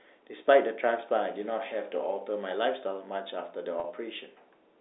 despite the transplant I did not have to alter my lifestyle much after the operation